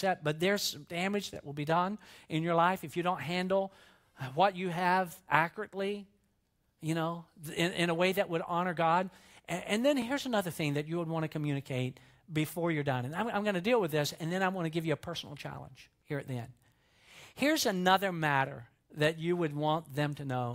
upset, but there's some damage that will be done in your life if you don't handle what you have accurately, you know, in, in a way that would honor God. And, and, then here's another thing that you would want to communicate before you're done. And I'm, I'm going to deal with this, and then I'm going to give you a personal challenge here at the end. Here's another matter that you would want them to know,